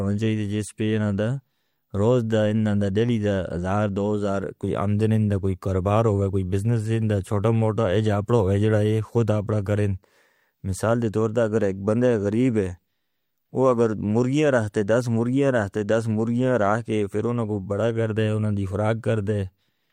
ہونوں چاہیدی جیس پہ اینہ دا روز دا اینہ دا دلی دا ہزار دو ہزار کوئی آمدن ہوندا کوئی کاروبار ہوندا کوئی بزنس ہوندا چھوٹا موٹا ایج اپنا وہ جو دا ایہ خود اپنا کریں۔ مثال دے طور تاں اگر ایک بندہ غریب ہے وہ اگر مرگیاں رہتے دس مرگیاں رہتے دس مرگیاں رہ کے پھر ان کو بڑا کر دے انہوں دی فراغ کر دے